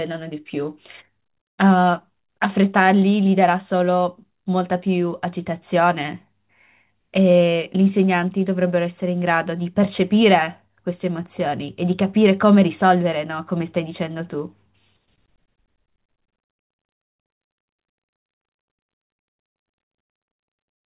modellano di più. Uh, affrettarli gli darà solo molta più agitazione e gli insegnanti dovrebbero essere in grado di percepire queste emozioni e di capire come risolvere, no? Come stai dicendo tu.